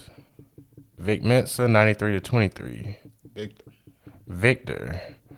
Vic Mensa ninety three to twenty three, Victor, Victor,